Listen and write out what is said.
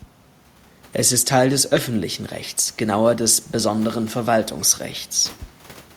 Es ist Teil des öffentlichen Rechts, genauer des Besonderen Verwaltungsrechts.